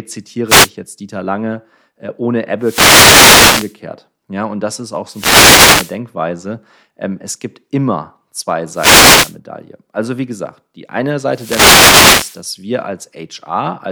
rezitiere ich jetzt Dieter Lange, äh, ohne Ebbe keine Flut und umgekehrt. Ja, und das ist auch so ein Stück weit meine Denkweise. Ähm, es gibt immer zwei Seiten einer Medaille. Also wie gesagt, die eine Seite der Medaille ist, dass wir als HR,